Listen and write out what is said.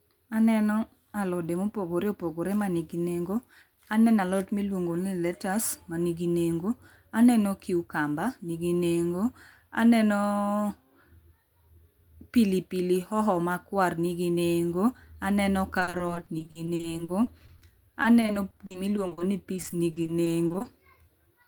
Aneno alode mopogore opogore manigi nengo. Anen alode miluongo ni lettuce manigi nengo. Aneno cucumber nigi nengo. Aneno pilipili hoho ma kwar nigi nengo. Aneno karat nigi nengo. Aneno gimi luongo ni peas nigi nengo.